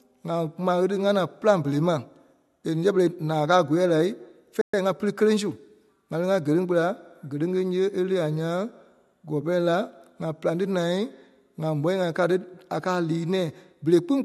ŋa maa ɣilii ŋa naa pîlaŋ berei ma. E ní nyɛɛ berei naa a kɛ a góya laa, fɛ̃ɛ ŋa pili kelèŋ su. ŋá li ŋa kèleŋ gbila keleŋ è nyii nyɛ a li a ǹyaa kɔlɔ pɛrɛ la, ŋa pîlaŋ tí naa ŋa ɓɔ̂i-ŋai kaa tí a kɛ́ a lii nɛ̃ɛ. Berei kpîŋ